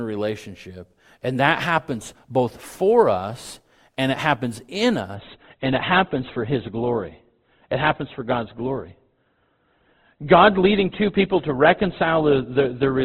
a relationship. And that happens both for us and it happens in us and it happens for His glory. It happens for God's glory. God leading two people to reconcile the, the, their